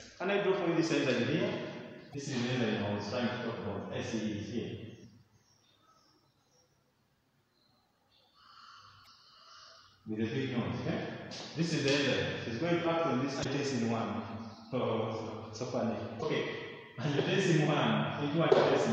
Can I draw for you this enzyme here? This is the enzyme I was trying to talk about, SE here. with the three nodes. Yeah? This is the other. She's going to on this angiotensin 1. Oh, so, so funny. Okay, angiotensin 1 into angiotensin